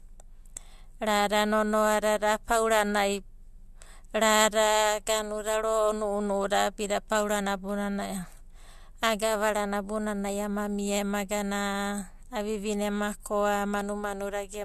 rada nonoa dada, a'a paura nai rada, ro'o nu'unu'u da a'abida paura na abunanai, a'a gavana abunanai amamia ema gana avi'vina ema koa, manumanu da